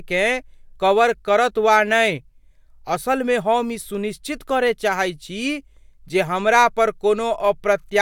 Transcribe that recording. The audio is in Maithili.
कवर करत वा नहि। असलमे हम ई सुनिश्चित करय चाहैत छी जे हमरा पर कोनो